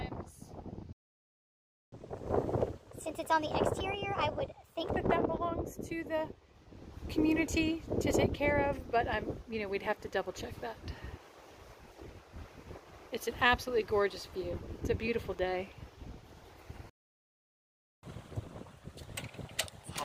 times. Since it's on the exterior, I would think that that belongs to the community to take care of, but I'm, you know, we'd have to double check that. It's an absolutely gorgeous view. It's a beautiful day.